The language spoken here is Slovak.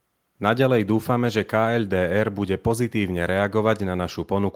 Naďalej dúfame, že KLDR bude pozitívne reagovať na našu ponuku